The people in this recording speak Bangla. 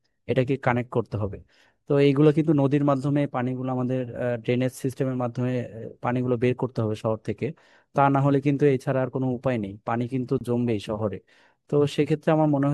এটাকে কানেক্ট করতে হবে তো এইগুলো কিন্তু নদীর মাধ্যমে পানিগুলো আমাদের ড্রেনেজ সিস্টেমের মাধ্যমে আহ, পানিগুলো বের করতে হবে শহর থেকে তা না হলে কিন্তু এছাড়া আর কোনো উপায় নেই পানি কিন্তু জমবেই শহরে তো সেক্ষেত্রে আমার মনে হয়